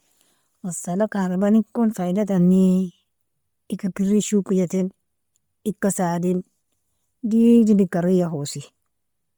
غساله kharbanikon faidatani, ika kiri shukijatin, ika sadin, digdil ika riyhosi.